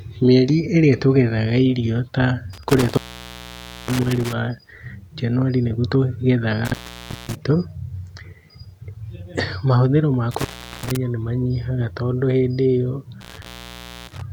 Mĩeri ĩrĩa tũgethaga irio ta wa January niguo tũgethaga ciitũ. Mahũthĩro makwa omũthenya nĩ manyihaga tondũ hĩndĩ ĩyo,